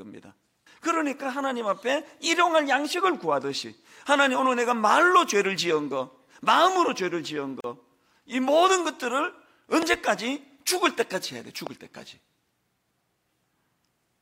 겁니다. 그러니까 하나님 앞에 일용할 양식을 구하듯이 하나님 오늘 내가 말로 죄를 지은 거, 마음으로 죄를 지은 거, 이 모든 것들을 언제까지? 죽을 때까지 해야 돼, 죽을 때까지.